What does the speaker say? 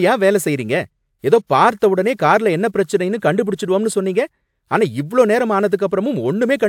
வேலை செய்றீங்க! ஏதோ பார்த்த உடனே கார்ல என்ன பிரச்சனைனு கண்டுபிடிச்சிடுவோம்னு சொன்னீங்க. ஆனா இவ்ளோ நேரம் ஆனதுக்கு அப்புறமும் ஒண்ணுமே